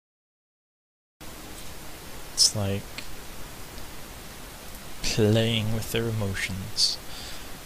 It's like playing with their emotions.